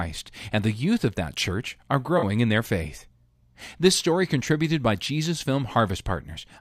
Christ, and the youth of that church are growing in their faith. This story contributed by Jesus Film Harvest Partners,